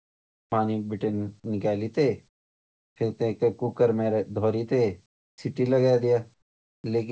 पानी बेटिनी निकाली ते तेकु कूकर मैं धोरी ते सीटी लेगे दिया लेकिन